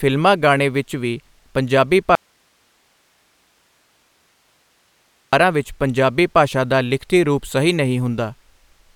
ਫਿਲਮਾਂ ਗਾਣੇ ਵਿੱਚ ਵੀ ਪੰਜਾਬੀ ਅਖਬਾਰਾਂ ਵਿੱਚ ਪੰਜਾਬੀ ਭਾਸ਼ਾ ਦਾ ਲਿਖਤੀ ਰੂਪ ਸਹੀ ਨਹੀਂ ਹੁੰਦਾ